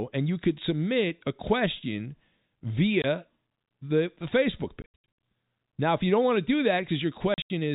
And you could submit a question via the, the Facebook page. Now, if you don't want to do that because your question